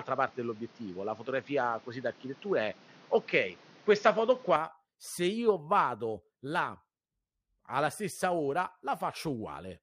parte dell'obiettivo, la fotografia così d'architettura è, ok, questa foto qua, se io vado là alla stessa ora, la faccio uguale.